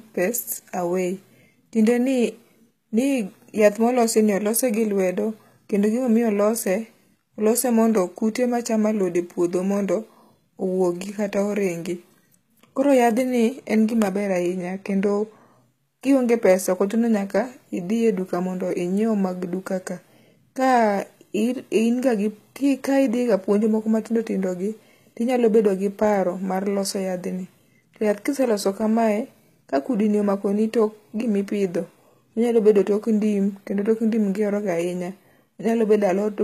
pests away. Tiende ni yath molos ni olose gi lwedo. Kendo gimomiyo olose, olose mondo kute machamo alode e puodho mondo owuogi kata oringi. Koro yathni e gima ber ahinya kendo kionge pesa ok ochuno nyaka idhiye duka mondo inyiew mag duka ka. Ka idhi ga puonj mokoo matindo tindo gi, tinyalo bedo gi paro mar loso yadh ni. To yath kiseloso kamae, ka kudni omako ni tok gimipidho, onyalo bedo tok ndim kendo tok ndim gihero ga ahinya. Onyalo bedo alot